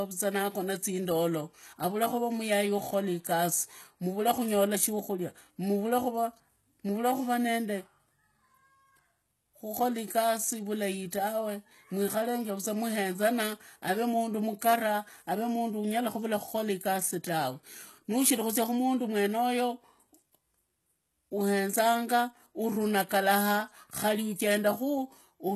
vaza agonaa zindolo avule nimuyai anyara nunora igasi, mvurenunyola shinuria, mvure mvure nende kugosa kukora igasi tawe mwikarenge za numuhenzananga, aremundu mugaraa ave mundu ungwa kukora igasi tawe, nushiri kuzia kumundu mwenoyo, uhenzanga urunagalaa khari ujendakuu